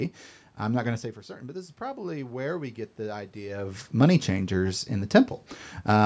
I'm not going to say for certain, but this is probably where we get the idea of money changers in the temple.